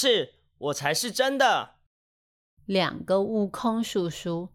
是，我才是真的。两个悟空叔叔。